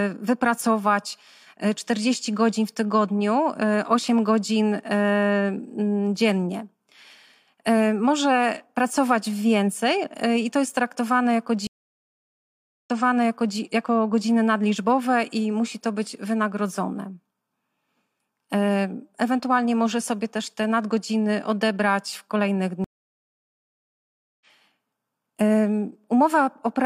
wypracować 40 godzin w tygodniu, 8 e, godzin e, dziennie. E, może pracować więcej i to jest traktowane jako, jako godziny nadliczbowe i musi to być wynagrodzone. Ewentualnie może sobie też te nadgodziny odebrać w kolejnych Umowa o